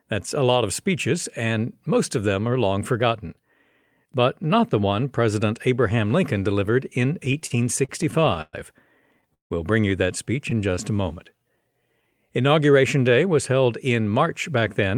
That's a lot of speeches, and most of them are long forgotten. But not the one President Abraham Lincoln delivered in 1865. We'll bring you that speech in just a moment. Inauguration Day was held in March back then,